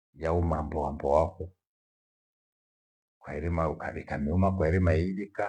yauma mboa mboa ho. Kwairima ukanika miuma kwairima ivivikaa